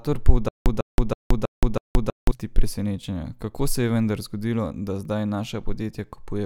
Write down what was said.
poudarja, skriti presenečenja, kako se je vendar zgodilo, da zdaj naša podjetja kupujejo